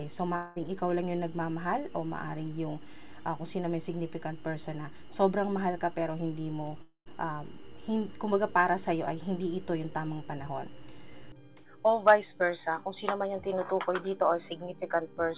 eh. so maaring ikaw lang yung nagmamahal o maaring yung uh, kung sino may significant person na sobrang mahal ka pero hindi mo um, hin- kumbaga para sa'yo ay hindi ito yung tamang panahon o vice versa kung sino man yung tinutukoy dito o significant